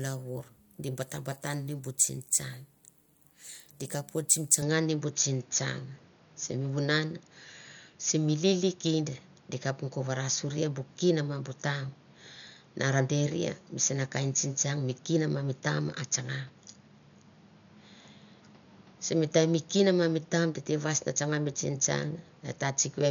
kulau vour di b ata batan ni bu tsingtsang. Di kapoit sim tsanga ni bu tsingtsang, simi vunan simi lili kinde, de kap ko varasoria bu kin ma bu tam na ra deria misana kain tsingtsang mi kin m ami tam a tsanga. Simi taim mi kin ma mi tam tete vais na tsanga mi tsingtsang, e tatsik